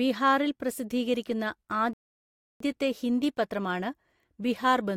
ബീഹാറിൽ പ്രസിദ്ധീകരിക്കുന്ന ആദ്യത്തെ ഹിന്ദി പത്രമാണ് ബിഹാർബന്ധു.